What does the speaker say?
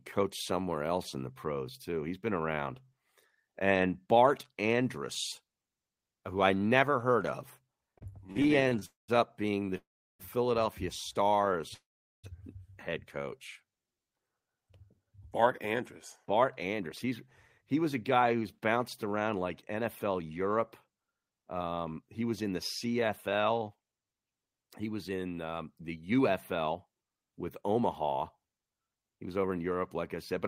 coached somewhere else in the pros too. He's been around. And Bart Andrus, who I never heard of, he yeah. ends up being the Philadelphia Stars head coach. Bart Andrus. Bart Andrus. He's he was a guy who's bounced around like NFL Europe. Um, he was in the CFL. He was in um, the UFL with Omaha. He was over in Europe, like I said, but